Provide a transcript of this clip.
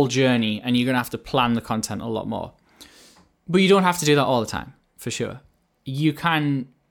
journey, and you're going to have to plan the content a lot more. But you don't have to do that all the time, for sure. You can